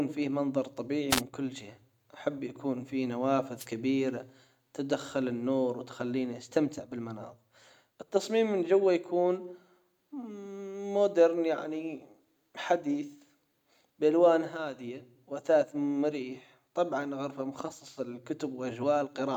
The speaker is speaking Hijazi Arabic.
فيه منظر طبيعي من كل جهة أحب يكون فيه نوافذ كبيرة تدخل النور وتخليني أستمتع بالمناظر التصميم من جوا يكون مودرن يعني حديث بألوان هادية وآثاث مريح طبعًا غرفة مخصصة للكتب وأجواء القراءة.